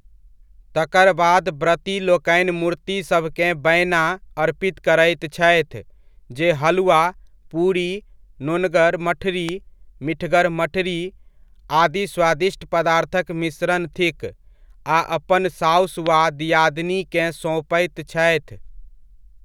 तकर बाद व्रती लोकनि मूर्तिसभकेँ 'बैना' अर्पित करैत छथि जे हलुआ, पूरी, नोनगर मठरी, मिठगर मठरी आदि स्वादिष्ट पदार्थक मिश्रण थिक आ अपन सासु वा दिआदनीकेँ सौंपैत छथि।